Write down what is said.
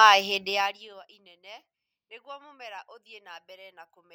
maĩĩ hĩndĩ ya riũa inene nĩguo mũmera ũthie na mbere na kũmera